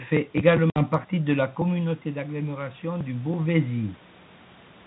fait également partie de la Communauté d'Agglomération du Beauvaisis.